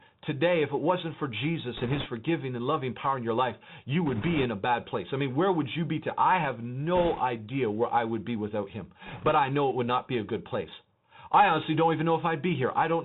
today, if it wasn't for Jesus and his forgiving and loving power in your life, you would be in a bad place? I mean, where would you be to? I have no idea where I would be without him, but I know it would not be a good place. I honestly don't even know if I'd be here. I don't